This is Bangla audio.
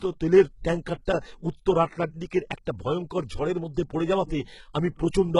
তেলের ট্যাঙ্কারটা উত্তর আটলান্টিকের একটা ভয়ঙ্কর ঝড়ের মধ্যে পড়ে যাওয়াতে, আমি প্রচণ্ড